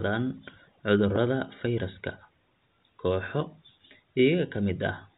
qaadaan cudurada fayraska. Kooxo (gumeysi) iyaga ka mid ah